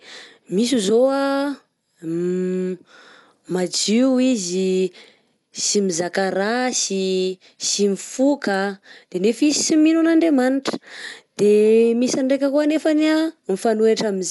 misy zao a, madio izy, sy mizaka rasy, nefa izy sy mino An'andremanitra, de de misy ndraiky koa anefa, fanoitra